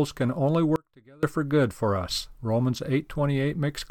can only work for good for us. Romans 8:28 makes